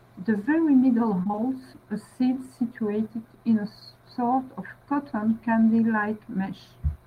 The very middle holds a seed situated in a sort of cotton-candy-like mesh.